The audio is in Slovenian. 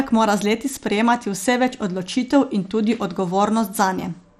mora z leti sprejemati vse več odločitev in tudi odgovornost zanje.